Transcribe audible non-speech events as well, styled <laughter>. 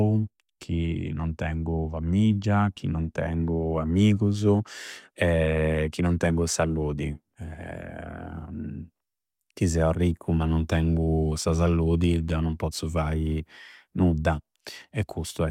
chi non tengu fammiggi, chi non tengu ammigusu e <laughs> chi non tengu salludi. <hesitation> Chi seu arricchu ma non tengu sa salludi deu non pozzu fai nudda e custu